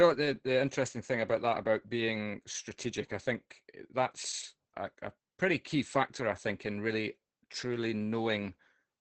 know what the, the interesting thing about that, about being strategic? I think that's a, a pretty key factor, I think, in really truly knowing